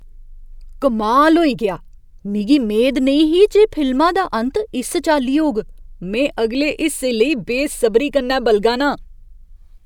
कमाल होई गेआ ! मिगी मेद नेईं ही जे फिल्मा दा अंत इस चाल्ली होग। में अगले हिस्से लेई बेसबरी कन्नै बलगा नां ।